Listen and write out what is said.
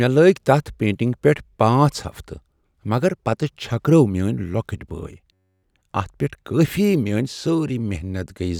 مےٚ لٲگۍ تتھ پینٹنگہ پیٹھ پانژھ ہفتہٕ مگر پتہٕ چھكرٲو میٲنۍ لۄكٕٹۍ بٲےہ اتھ پیٹھ کافی، میٲنۍ سٲرٕے محنت گیہِ